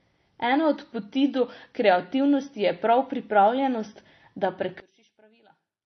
Ena od poti do kreativnosti je prav pripravljenost, da prekršiš pravila.